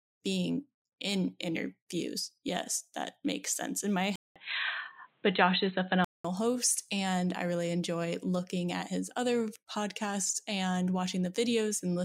being in interviews. Yes, that makes sense in my head. But Josh is a phenomenal host, and I really enjoy looking at his other podcasts and watching the videos and